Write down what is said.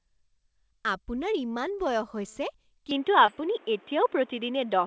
আপোনাৰ ইমান বয়স হৈছে কিন্তু আপুনি এতিয়াও প্ৰতিদিনে দহ